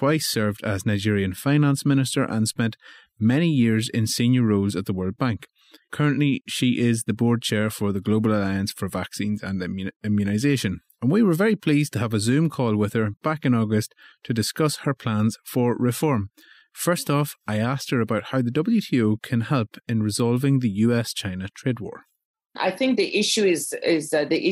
twice served as Nigerian finance minister and spent many years in senior roles at the World Bank. Currently, she is the board chair for the Global Alliance for Vaccines and Immunisation. And we were very pleased to have a Zoom call with her back in August to discuss her plans for reform. First off, I asked her about how the WTO can help in resolving the US China trade war. I think the issue is, is uh, the